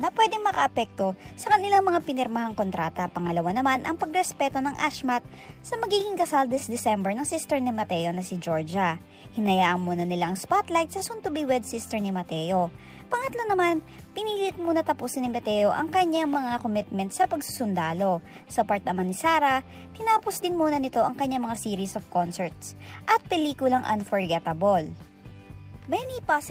na pwedeng makaapekto sa kanilang mga pinirmahang kontrata. Pangalawa naman ang pagrespeto ng Ashmat sa magiging kasal this December ng sister ni Mateo na si Georgia. Hinayaan muna nilang spotlight sa soon-to-be-wed sister ni Mateo. Pangatlo naman, pinilit muna tapusin ni Mateo ang kanyang mga commitment sa pagsusundalo. Sa part naman ni Sarah, tinapos din muna nito ang kanyang mga series of concerts at pelikulang Unforgettable. Many possible